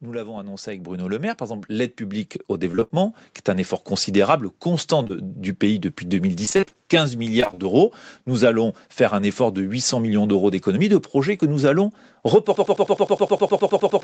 Nous l'avons annoncé avec Bruno Le Maire, par exemple, l'aide publique au développement, qui est un effort considérable, constant du pays depuis 2017, 15 milliards d'euros. Nous allons faire un effort de 800 millions d'euros d'économie de projets que nous allons reporter. rabotée